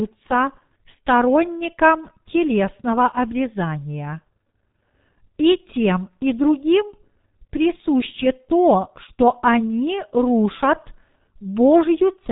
сторонникам телесного обрезания. И тем, и другим присуще то, что они рушат Божью